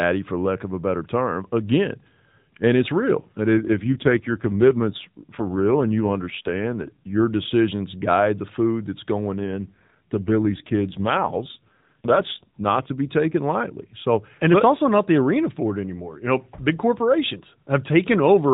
daddy, for lack of a better term, again and it's real. And if you take your commitments for real and you understand that your decisions guide the food that's going in to Billy's kids' mouths, that's not to be taken lightly. So, and it's but, also not the arena for it anymore. You know, big corporations have taken over